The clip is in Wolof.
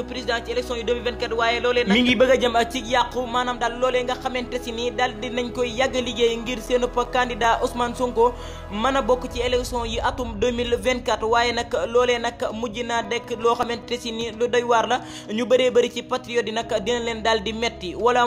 président ci élection yu 2024 waaye loolee nag mi ngi bëgg a jëm ci yàqu maanaam daal loolee nga xamante si nii daal di nañ koy yàgg liggéey ngir seen candidat Ousmane Sonko mën a bokk ci élection yi atum 2024 waaye nag loolee nag mujj naa dekk loo xamante si nii lu doy waar la ñu bëree bëri ci patriote yi nag dina leen daal di metti wala